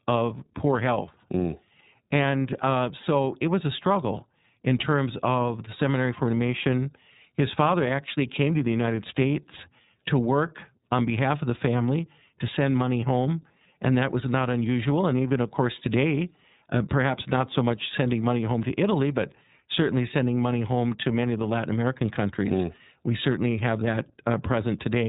of poor health. Mm. And uh, so it was a struggle in terms of the seminary formation. His father actually came to the United States to work on behalf of the family to send money home. And that was not unusual. And even, of course, today, uh, perhaps not so much sending money home to Italy, but certainly sending money home to many of the Latin American countries. Mm. We certainly have that uh, present today.